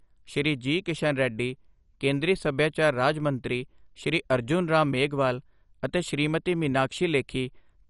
ਸ਼੍ਰੀ G. Kishan Reddy, ਕੇਂਦਰੀ ਸੱਭਿਆਚਾਰ ਰਾਜ ਮੰਤਰੀ ਸ਼੍ਰੀ ਅਰਜੁਨ ਰਾਮ ਮੇਘਵਾਲ ਅਤੇ ਸ਼੍ਰੀਮਤੀ ਮੀਨਾਕਸ਼ੀ ਲੇਖੀ